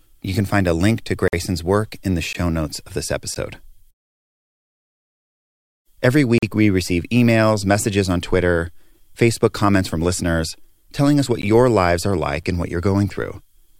You can find a link to Greyson's work in the show notes of this episode. Every week, we receive emails, messages on Twitter, Facebook comments from listeners telling us what your lives are like and what you're going through.